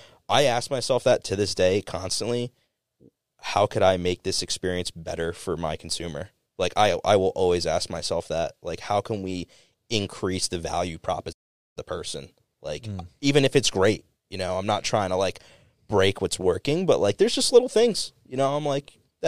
I ask myself that to this day constantly. How could I make this experience better for my consumer? Like I, I will always ask myself that. Like, how can we increase the value proposition the person? Like, mm. even if it's great, you know, I'm not trying to like break what's working, but like, there's just little things. You know, I'm like